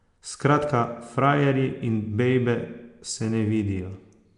Skratka, frajerji in bejbe se ne vidijo.